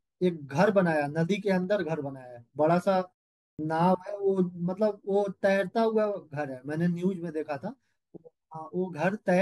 एक घर बनाया नदी के अंदर घर बनाया है बड़ा सा नाव है वो मतलब वो तैरता हुआ घर है मैंने न्यूज में देखा था वो- हाँ, वो घर तैर